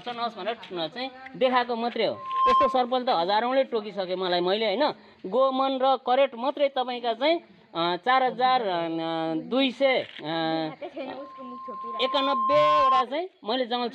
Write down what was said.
नहोस् भनेर चाहिँ देखाएको मात्रै हो यस्तो सर्पले त हजारौँले टोकिसकेँ मलाई मैले होइन गोमन र करेट मात्रै तपाईँका चाहिँ चार हजार दुई सय एकानब्बेवटा चाहिँ मैले जङ्गल